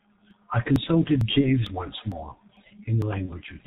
I consulted Jeeves once more in the language of